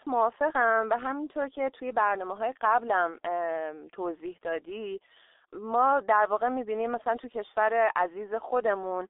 موافقم و همینطور که توی برنامه های قبلم توضیح دادی ما در واقع میبینیم مثلا تو کشور عزیز خودمون